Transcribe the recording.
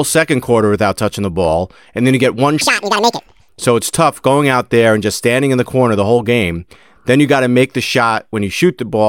second quarter without touching the ball, and then you get one shot and you got to make it. So it's tough going out there and just standing in the corner the whole game then you got to make the shot when you shoot the ball